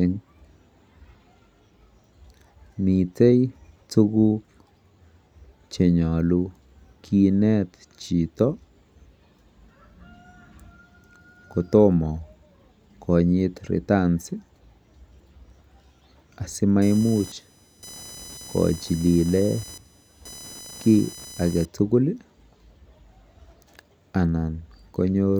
miten tukuk cheyolu kinet chito kotomo konyit returns asimaimuch kochillilen kii agetukul anan konyor